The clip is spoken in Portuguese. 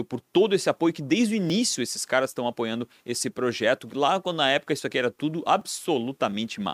por todo esse apoio que desde o início esses caras estão apoiando esse projeto. Lá quando na época isso aqui era tudo absolutamente